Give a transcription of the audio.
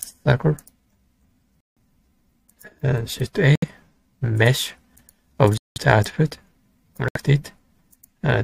circle. And uh, Shift A, mesh, object output, connect it, add